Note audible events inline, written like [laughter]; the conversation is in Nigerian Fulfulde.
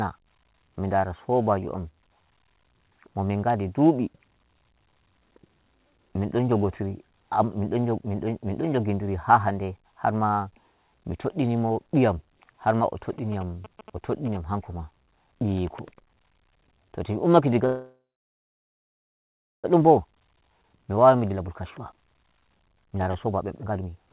mi ndara sobajo am mo min gaadi dubi min don njogotiri ab min don jog min- min don njogi ndiri ha hande har ma mi toɗɗini mo mɓiyam har ma mo toɗɗini yam o toɗɗini yam hanko ma [noise] mɓiyiko. To to mi ummake daga don bo mi wawai mi dilla bulkashuwa mi ndara sobabe am nbe min gadumi